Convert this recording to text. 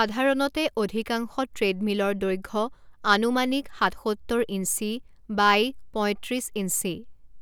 সাধাৰণতে অধিকাংশ ট্ৰেডমিলৰ দৈৰ্ঘ্য আনুমানিক সাতসত্তৰ ইঞ্চী বাই পঁইত্ৰিছ ইঞ্চী।